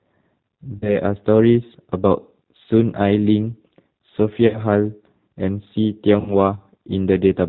there are stories about Soon Ai Ling Sophia Hull and See Tiong Wah in the